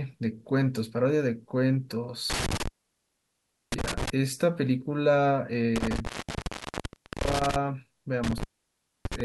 de cuentos, parodia de cuentos, Esta película eh, actuaba, veamos,